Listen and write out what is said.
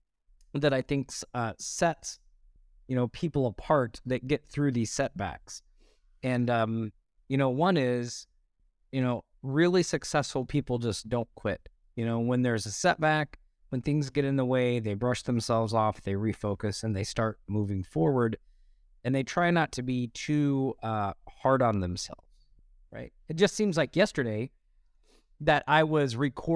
that I think uh, sets you know people apart that get through these setbacks, and um, you know one is you know really successful people just don't quit. You know when there's a setback, when things get in the way, they brush themselves off, they refocus, and they start moving forward. And they try not to be too uh, hard on themselves, right? It just seems like yesterday that I was